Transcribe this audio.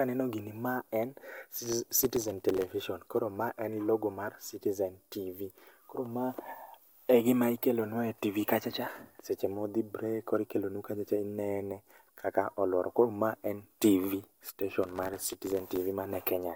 kaneno ma en citizen television koro ma en logo mar citizen tv. Koro ma e gima ikelonwa e tv kachacha seche modhi break koro ikelonu kachacha inene kaka olworo koro ma en tv station mar citizen tv man e Kenya